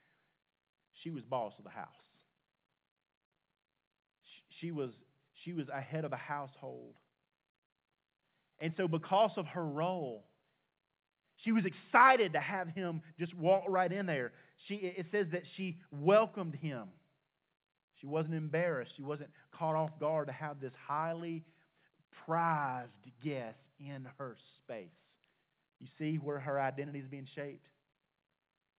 she was boss of the house. She was, she was a head of the household. And so, because of her role, she was excited to have him just walk right in there. She, it says that she welcomed him. She wasn't embarrassed. She wasn't caught off guard to have this highly prized guest in her space. You see where her identity is being shaped?